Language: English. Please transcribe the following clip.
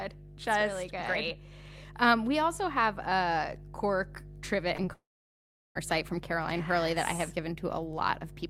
good. Just it's really good. great. Um, we also have a cork trivet and our site from Caroline yes. Hurley that I have given to a lot of